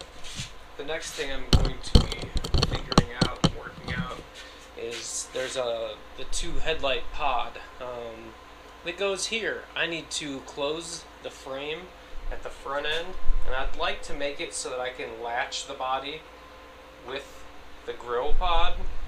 the next thing I'm going to be figuring out and working out is there's a the two headlight pod. Um, that goes here. I need to close the frame at the front end and I'd like to make it so that I can latch the body with the grill pod.